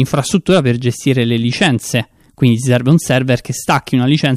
un'infrastruttura per gestire le licenze. Quindi ti serve un server che stacchi una licenza